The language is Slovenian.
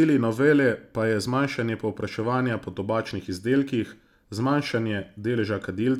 cilj novele pa je zmanjšanje povpraševanja po tobačnih izdelkih, zmanjšanje deleža kadilcev